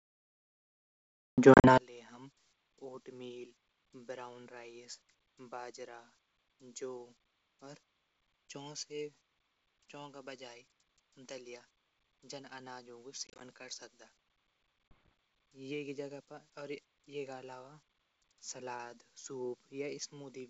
जुडनों ले हम ओटमील, ब्राउन राइस, बाजरा, जौ, चैंसू, दलिया, जन अनाजो कू सेवन कै सकदा। एक अलावा सलाद सूप स्मूदी